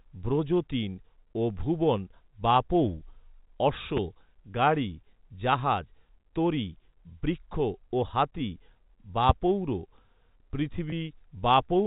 ব্রজ তিন ও ভুবন বাপৌউ অশ্ব, গাড়ি, জাহাজ, তরী, বৃক্ষ ও হাতি বাপৌরূ পৃথিবী বাপৌমূ